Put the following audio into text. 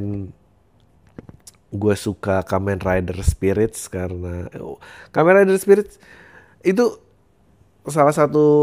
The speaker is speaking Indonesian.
gue suka Kamen Rider Spirits karena oh, Kamen Rider Spirits itu salah satu